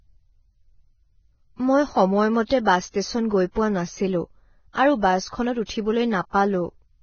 মই সময়মতে bus station গৈ পোৱা নাছিলো আৰু বাছখনত উঠিবলৈ নাপালোঁ।